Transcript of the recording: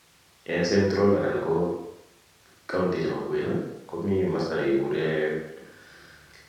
Central anan ko kauntishek chepo kwen komi komasta ne kekure